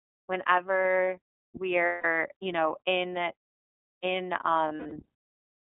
Whenever we're you know in in um